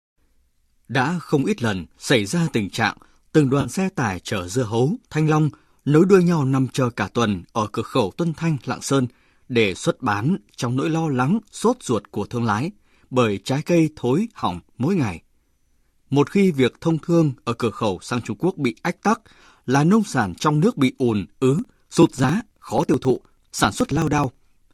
Đã không ít lần xảy ra tình trạng từng đoàn xe tải chở dưa hấu, thanh long nối đuôi nhau nằm chờ cả tuần ở cửa khẩu Tân Thanh, Lạng Sơn để xuất bán trong nỗi lo lắng, sốt ruột của thương lái bởi trái cây thối hỏng mỗi ngày. Một khi việc thông thương ở cửa khẩu sang Trung Quốc bị ách tắc là nông sản trong nước bị ùn ứ, sụt giá, khó tiêu thụ, sản xuất lao đao